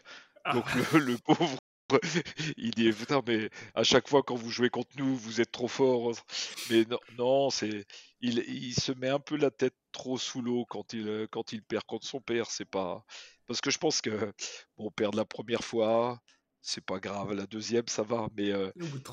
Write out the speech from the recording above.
Ah. Donc le, pauvre, il dit eh, putain mais à chaque fois quand vous jouez contre nous, vous êtes trop fort. Mais non, non c'est il, se met un peu la tête trop sous l'eau quand il euh, quand il perd contre son père. C'est pas parce que je pense que bon perdre la première fois, c'est pas grave. La deuxième ça va, mais euh,